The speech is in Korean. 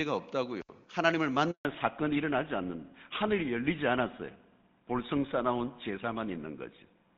없다고요. 하나님을 만나는 사건이 일어나지 않는 하늘이 열리지 않았어요. 볼성 쌓아온 제사만 있는 거지.